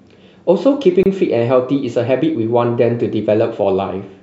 also keeping fit and healthy is a habit we want them to develop for life